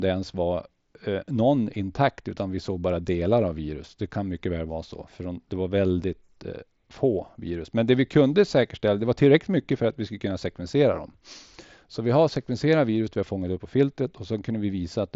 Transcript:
det ens var eh, någon intakt, utan vi såg bara delar av virus. Det kan mycket väl vara så, för det var väldigt eh, få virus. Men det vi kunde säkerställa, det var tillräckligt mycket för att vi skulle kunna sekvensera dem. Så vi har sekvenserat viruset vi har fångat upp på filtret och så kunde vi visa att det